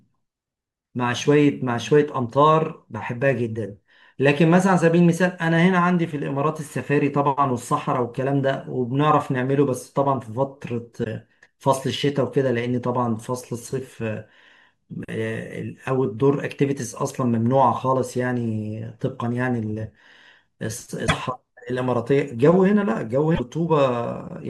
مع شوية مع شوية أمطار بحبها جدا لكن مثلا على سبيل المثال أنا هنا عندي في الإمارات السفاري طبعا والصحراء والكلام ده وبنعرف نعمله بس طبعا في فترة آه، فصل الشتاء وكده لأن طبعا فصل الصيف آه، آه، أو الدور أكتيفيتيز أصلا ممنوعة خالص يعني طبقا يعني الص- الصحراء الاماراتيه الجو هنا لا الجو الرطوبه